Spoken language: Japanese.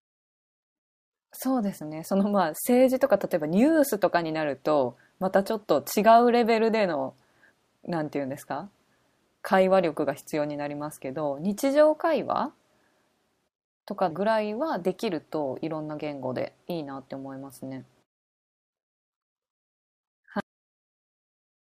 そうですね。その、まあ、政治とか例えばニュースとかになると、またちょっと違うレベルでの、なんて言うんですか、会話力が必要になりますけど、日常会話とかぐらいはできるといろんな言語でいいなって思いますね。は